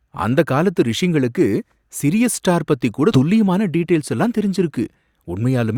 அந்தக் காலத்து ரிஷிங்களுக்கு சிரியஸ் ஸ்டார் பத்தி கூட துல்லியமான டீடெய்ல்ஸ் எல்லாம் தெரிஞ்சுருக்கு! உண்மையாலுமே